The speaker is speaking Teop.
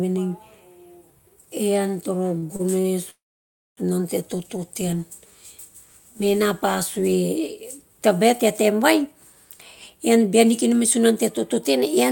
venei e ian toro gono e sunsno tea toto tean, mena toto tean, mena pa sue, tabae tea taem vae bean hikinom e sunano tea toto tean ean